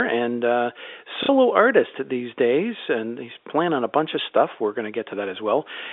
and uh, solo artist these days. And he's playing on a bunch of stuff. We're going to get to that as well.